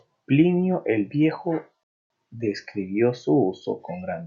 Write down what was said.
Plinio el Viejo describió su uso con gran